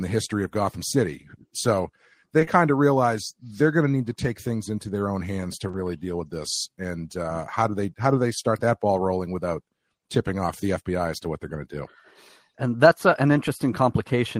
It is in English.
the history of Gotham City. So they kind of realize they're going to need to take things into their own hands to really deal with this. And uh, how do they how do they start that ball rolling without tipping off the FBI as to what they're going to do? and that's a, an interesting complication